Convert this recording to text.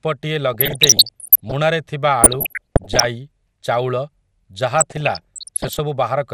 ଦୀପଟିଏ ଲଗେଇ ଦେଇ ମୁଣାରେ ଥିବା ଆଳୁ, ଜାଇ, ଚାଉଳ ଯାହା ଥିଲା ସେସବୁ ବାହାର